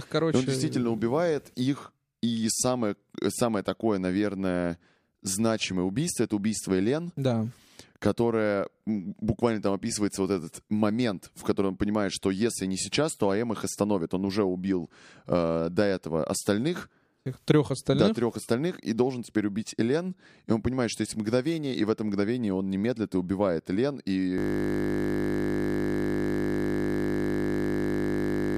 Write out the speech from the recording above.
их, короче... И он действительно убивает их. И самое, самое такое, наверное, значимое убийство — это убийство Элен. Да Которое буквально там описывается вот этот момент, в котором он понимает, что если не сейчас, то АМ их остановит. Он уже убил э, до этого остальных. трех остальных? Да, трех остальных, и должен теперь убить Элен. И он понимает, что есть мгновение, и в это мгновение он немедленно убивает Элен, и